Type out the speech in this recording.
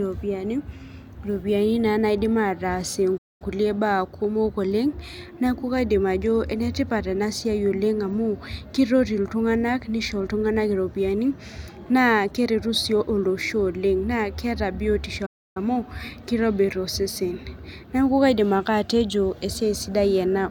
iropiyiani iropiyiani naa naidim ataasie nkulie baa kumok oleng neku kaidim ajo enetipat ena siai oleng amu kitoti iltung'anak nisho iltung'anak iropiyiani naa keretu sii olosho oleng naa keeta biotisho amu kitobirr osesen neku kaidim ake atejo esiai sidai ena